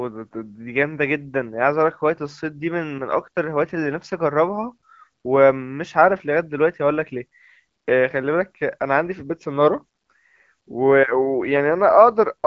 ده- ده- دي جامدة جدا يعني عايز اقولك هواية الصيد دي من من اكتر الهوايات اللي نفسي اجربها ومش عارف لغاية دلوقتي هقولك ليه آه، خلي بالك انا عندي في البيت سنارة و- ويعني انا اقدر